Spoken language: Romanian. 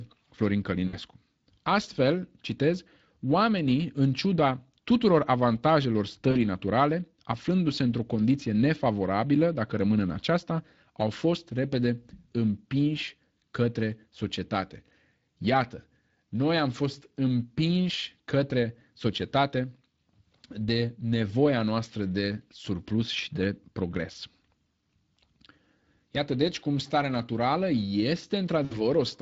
Florin Călinescu. Astfel, citez, oamenii, în ciuda tuturor avantajelor stării naturale, aflându-se într-o condiție nefavorabilă, dacă rămân în aceasta, au fost repede împinși către societate. Iată, noi am fost împinși către societate de nevoia noastră de surplus și de progres. Iată deci cum starea naturală este într-adevăr o